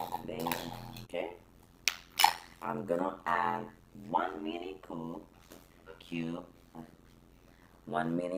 okay I'm gonna add one mini cube cube one mini